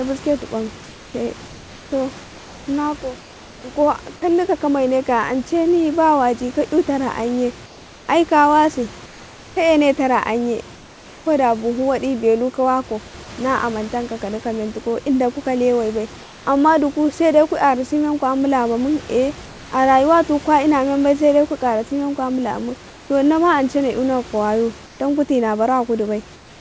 busketi bam to ku na kau dugo ka ɗuka ka mai ne ka ya ance mbawaji ka'yu tara yanye ai ka wasika ene tara yanye ko da buhu wadi, belu ka wakau na amantanka ka dka ka menkau inda kuka lewa bai amma duku sede ku ''yarasi menku a blama mun eh a rayuwa tuku kwa ina men bai saidai ku waye menkun a blama mun to inama ance ina ka a wayo dan kuti nabara ku di bai